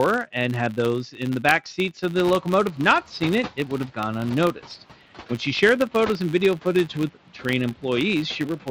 and had those in the back seats of the locomotive not seen it, it would have gone unnoticed. When she shared the photos and video footage with train employees, she reports